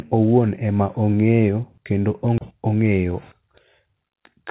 owuon ema ong'eyo kendo onge ong'eyo